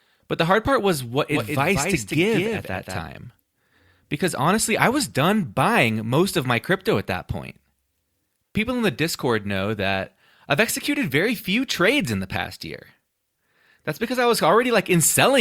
But the hard part was what advice to give at that time. Because honestly, I was done buying most of my crypto at that point. People in the Discord know that I've executed very few trades in the past year. That's because I was already like in selling